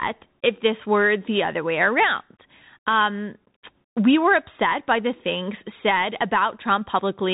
if this were the other way around. Um, we were upset by the things said about Trump publicly